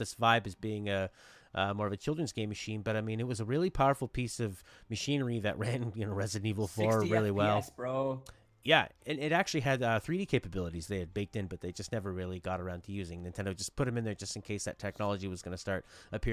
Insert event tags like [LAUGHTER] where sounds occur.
this vibe as being a uh, more of a children's game machine. But I mean, it was a really powerful piece of machinery that [LAUGHS] ran, you know, Resident Evil 4 really FPS, well, bro. Yeah, and it actually had uh, 3D capabilities they had baked in, but they just never really got around to using. Nintendo just put them in there just in case that technology was going to start